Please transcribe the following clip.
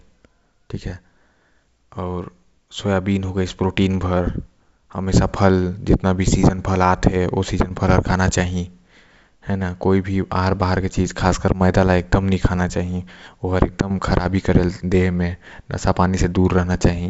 ओ चंगा रही।